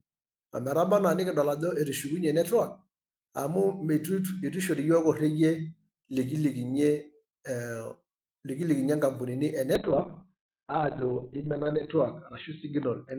ometaba anaa nikidol ajo etushukunyie network amu mitu itu ishori iyiook orekie likilikinyie eem nkampunini e network aajo imina network ashu signal e